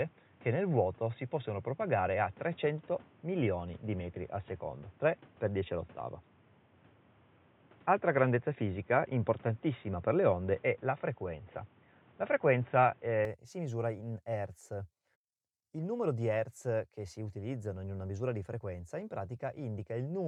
che nel vuoto si possono propagare a 300 milioni di metri al secondo, 3 per 10 all'ottava. Altra grandezza fisica importantissima per le onde è la frequenza. La frequenza eh, si misura in Hertz. Il numero di Hertz che si utilizzano in una misura di frequenza in pratica indica il